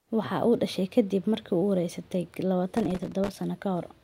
Waxa uu dhashay ka dib markii uu uuraysatay labataan iyo todoba sano ka hor